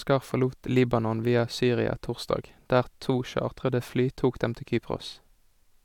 forlot Libanon via Syria torsdag, der to chartrede fly tok dem til Kypros.